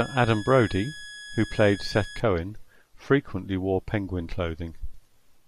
Adam Brody, who played Seth Cohen, frequently wore Penguin clothing.